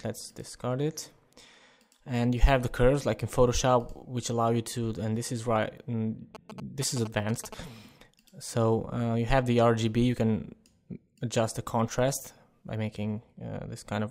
let's discard it and you have the curves like in Photoshop which allow you to and this is right mm, this is advanced so uh, you have the RGB you can adjust the contrast by making uh, this kind of